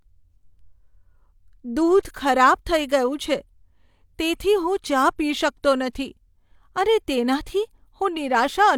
દૂધ ખરાબ થઈ ગયું છે તેથી હું ચા પી શકતો નથી અને તેનાથી હું નિરાશા